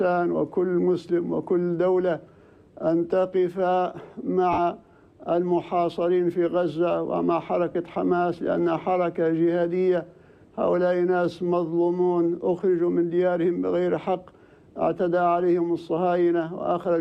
إنسان وكل مسلم وكل دولة أن تقف مع المحاصرين في غزة ومع حركة حماس لأنها حركة جهادية هؤلاء ناس مظلومون أخرجوا من ديارهم بغير حق اعتدى عليهم الصهاينة وأخرجوهم